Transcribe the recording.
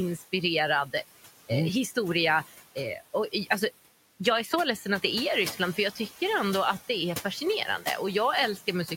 Thrones-inspirerad eh, mm. historia. Eh, och, alltså, jag är så ledsen att det är Ryssland för jag tycker ändå att det är fascinerande. Och jag älskar